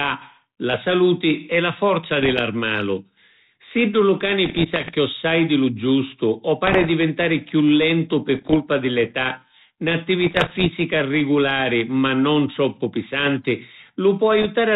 la saluti e la forza di l’armalu. Siddu lu cani pisa chiossai di lu giustu o pari divintari chiù lentu pi culpa di l’età, n’attività fisica rigulari, ma non troppu pisanti, lu po aiutari